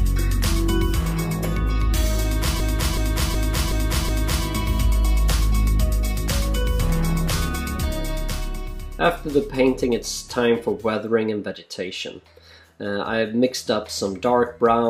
After the painting it's time for weathering and vegetation. Uh, I've mixed up some dark brown